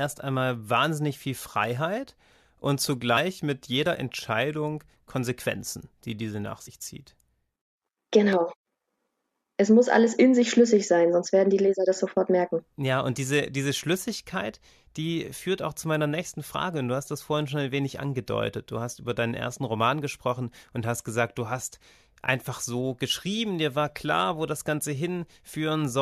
erst einmal wahnsinnig viel Freiheit und zugleich mit jeder Entscheidung Konsequenzen, die diese nach sich zieht. Genau, es muss alles in sich schlüssig sein, sonst werden die Leser das sofort merken. Ja, und diese, diese Schlüssigkeit, die führt auch zu meiner nächsten Frage. Und du hast das vorhin schon ein wenig angedeutet. Du hast über deinen ersten Roman gesprochen und hast gesagt, du hast einfach so geschrieben, dir war klar, wo das Ganze hinführen